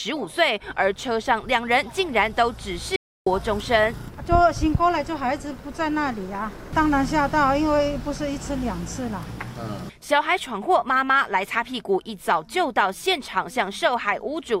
五岁，而车上两人竟然都只是国中生。就醒过来，就孩子不在那里啊，当然吓到，因为不是一次两次了。小孩闯祸，妈妈来擦屁股。一早就到现场向受害屋主